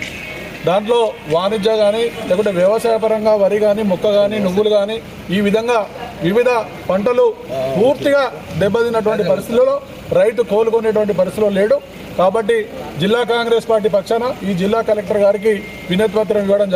దాంట్లో వాణిజ్య కానీ లేకుంటే వ్యవసాయపరంగా వరి కానీ మొక్క కానీ నువ్వులు కానీ ఈ విధంగా వివిధ పంటలు పూర్తిగా దెబ్బతిన్నటువంటి పరిస్థితుల్లో రైతు కోలుకునేటువంటి పరిస్థితిలో లేడు కాబట్టి జిల్లా కాంగ్రెస్ పార్టీ పక్షాన ఈ జిల్లా కలెక్టర్ గారికి వినతి పత్రం ఇవ్వడం